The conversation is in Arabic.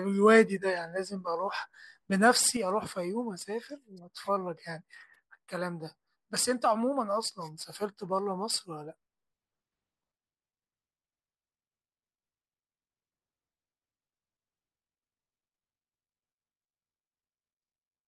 الوادي ده يعني لازم اروح بنفسي اروح فيوم اسافر واتفرج يعني الكلام ده بس انت عموما اصلا سافرت بره مصر ولا لا